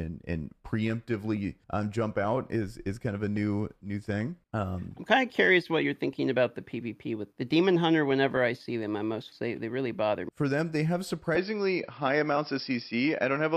and, and preemptively um, jump out is is kind of a new new thing. Um, I'm kind of curious what you're thinking about the PvP with the Demon Hunter. Whenever I see them, I most say they really bother me. For them, they have surprisingly high amounts of CC. I don't have all